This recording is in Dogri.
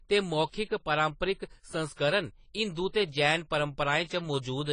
ते मौखिक पारंपरिक संस्करण हिंदू ते जैन परंपराएं च मजूद